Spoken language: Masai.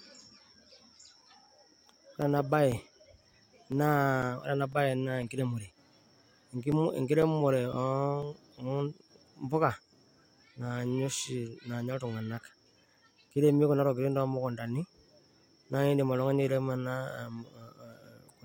Ore ena bae, ore ena bae naa enkiremore, enkiremore oo mpuka naanya oshi naanya iltung`anak. Kiremi kuna tokitin too mukuntani naa idim oltung`ani airemo kuna